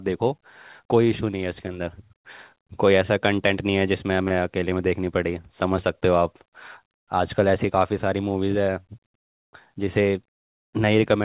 देखो कोई इशू नहीं है इसके अंदर कोई ऐसा कंटेंट नहीं है जिसमें हमें अकेले में देखनी पड़े समझ सकते हो आप आजकल ऐसी काफ़ी सारी मूवीज़ है जिसे नहीं रिकमेंड